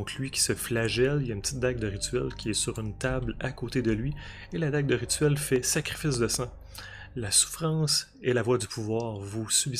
Donc lui qui se flagelle, il y a une petite dague de rituel qui est sur une table à côté de lui, et la dague de rituel fait sacrifice de sang. La souffrance et la voie du pouvoir, vous subissez